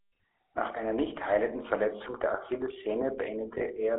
Nach einer nicht heilenden Verletzung der Achillessehne beendete er